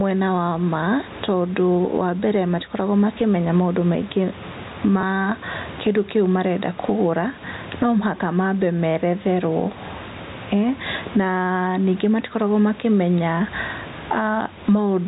mwena wa ma tondũ wa mbere matikoragwo makĩmenya maũndũ maingĩ ma kĩndũ kĩu marenda kũgũra no mũhaka mambe maeretherwo, ee na matikoragwo makĩmenya maũndũ